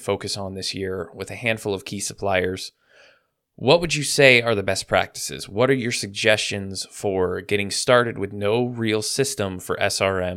focus on this year with a handful of key suppliers. What would you say are the best practices? What are your suggestions for getting started with no real system for SRM